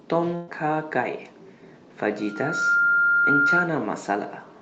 Tom Kha Gai Fajitas and Chana Masala